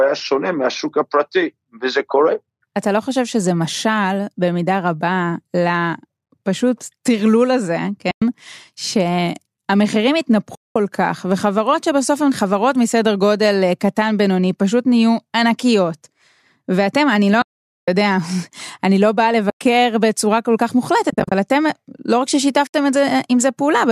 היה שונה מהשוק הפרטי, וזה קורה. אתה לא חושב שזה משל, במידה רבה, לפשוט טרלול הזה, כן? ש... המחירים התנפחו כל כך, וחברות שבסוף הן חברות מסדר גודל אה, קטן בינוני פשוט נהיו ענקיות. ואתם, אני לא, יודע, אני לא באה לבקר בצורה כל כך מוחלטת, אבל אתם, לא רק ששיתפתם את זה, אה, עם זה פעולה,